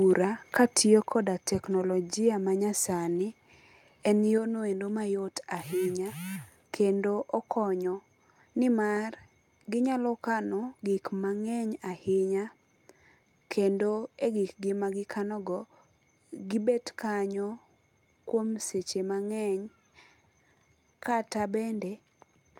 bura katiyo koda teknologia manyasani en yo no mayot ahinya kendo okonyo ni mar ginyalo kano gik mang'eny ahinya kendo e gik gi magikano go gibet kanyo kuom seche mang'eny. Kata bende